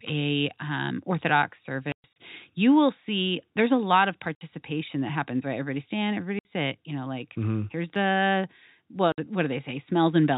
a um, Orthodox service, you will see there's a lot of participation that happens, right? Everybody stand, everybody sit, you know, like mm-hmm. here's the what what do they say? Smells and